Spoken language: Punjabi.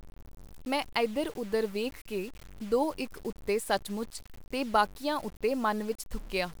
ਮੈਂ ਏਧਰ ਓਧਰ ਵੇਖ ਕੇ ਦੋ-ਇਕ ਉੱਤੇ ਸੱਚਮੁੱਚ, ਤੇ ਬਾਕੀਆਂ ਉਤੇ ਮਨ ਵਿਚ ਥੁੱਕੀਆ.